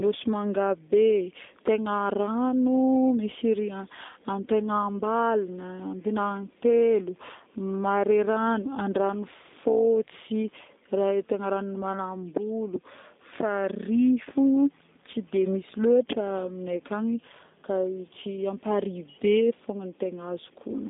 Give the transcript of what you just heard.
Nosimangabe, tegna ragno misy riha_ antegnambalogna ambignanitelo, mareragno, andragnofotsy, raha tegna ragno: Manambolo, farihy fôgna tsy de misy lôtry aminay akagny ka tsy amparihibe fôgna tegna azoko ognona